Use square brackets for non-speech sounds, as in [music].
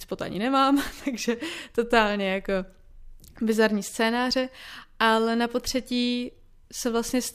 spot ani nemám, [laughs] takže totálně jako bizarní scénáře, ale na potřetí se vlastně